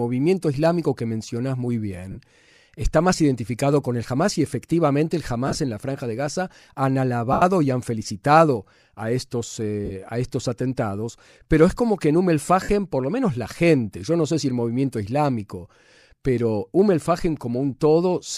movimiento islámico que mencionas muy bien está más identificado con el Hamas y efectivamente el Hamas en la franja de Gaza han alabado y han felicitado a estos, eh, a estos atentados, pero es como que en Umm por lo menos la gente, yo no sé si el movimiento islámico, pero un umm como un todo se